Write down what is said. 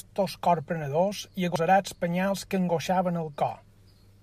corprenedors i agosarats penyals que angoixaven el cor.